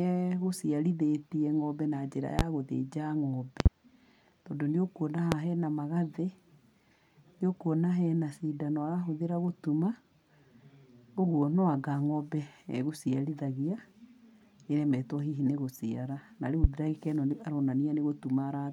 nĩegũciarithĩtie ngombe na njĩra ya gũthĩnja ngombe, tondũ nĩũkuona haha hena magathĩ, nĩũkuona hena cindano arahũthĩra gũtuma, ũguo no anga ngombe egũciarithagia, iremetwo hihi nĩgũciara. Na rĩũ ndagĩka ĩno aronania nĩgũtuma